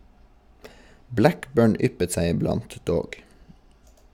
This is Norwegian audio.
Blackburn yppet seg iblant, dog.